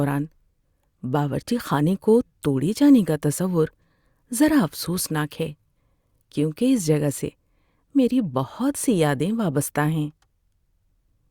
دوران باورچی خانے کو توڑے جانے کا تصور ذرا افسوس ناک ہے، کیونکہ اس جگہ سے میری بہت سی یادیں وابستہ ہیں۔